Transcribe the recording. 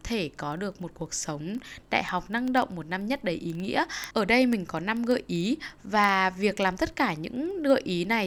thể có được một cuộc sống đại học năng động một năm nhất đầy ý nghĩa. Ở đây mình có 5 gợi ý và việc làm tất cả những gợi ý này